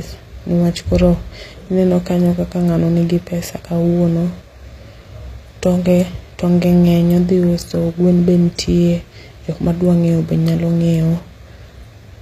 Niwach koro ineno kanyo kaka ng'ano nigi pesa kawuono. Tonge tonge ng'eny odhi uso gwen be nitie, jok madwa ng'iewo be nyalo ng'iewo.